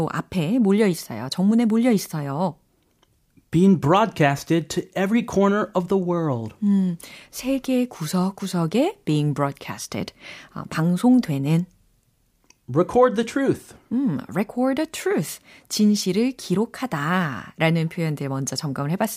앞에 몰려 있어요. 정문에 몰려 있어요. Being broadcasted to every corner of the world. 음, 세계 구석구석에 being broadcasted. 아, 방송되는. Record the truth. 음, record the truth. 진실을 기록하다. 라는 표현들 먼저 점검을